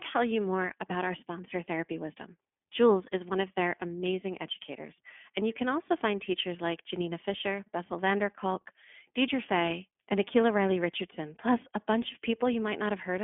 tell you more about our sponsor, Therapy Wisdom. Jules is one of their amazing educators, and you can also find teachers like Janina Fisher, Bessel van der Kolk, Deirdre Fay, and Akila Riley Richardson, plus a bunch of people you might not have heard